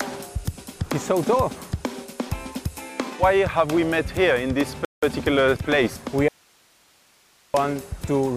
He's so tough. Why have we met here in this particular place? We want to